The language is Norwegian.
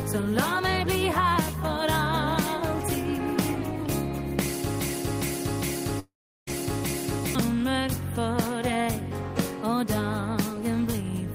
lo